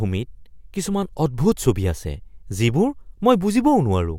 মালভূমিত কিছুমান অদ্ভুত ছবি আছে যিবোৰ মই বুজিবও নোৱাৰোঁ!